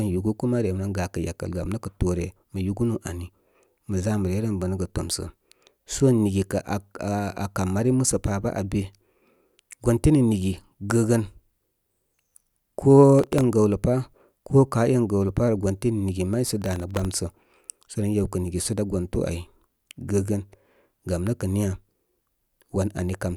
ma yúgú kuma rem ren gakə yakəl gamnə kə toore mə yúgúnú ani, mə za mə reyren bənəgə tomsə. So nigi kə aa, aa, aa kam mari musəpa bə aa be. Gontini nigi gəgən, ko én gawləpá, ko kə aa en gəwləpá rə, gontini maysə danə gbamsə sə ren yew kə nigi sə dá gontu áy gəgən. Gam nə kə niya? Wan ani kamsə